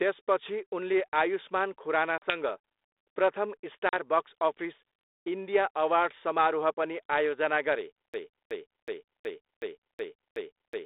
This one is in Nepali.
त्यसपछि उनले आयुष्मान खुरानासँग प्रथम star box office India award समारोह पनि आयोजना गरे,